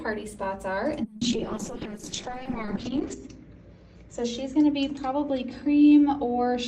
parti spots are, and then she also has tri-markings. So she's gonna be probably cream or